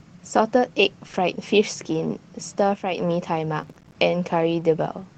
Salted Egg Fried Fish Skin Stir Fried Mee Tai Mak and Kari Debal